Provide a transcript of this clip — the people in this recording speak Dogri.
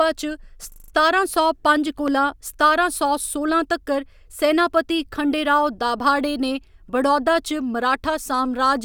च, सतारां सौ पंज कोला सतारां सौ सोलां तक्कर, सैनापती खंडेराव दाभाडे ने बड़ौदा च मराठा सामराज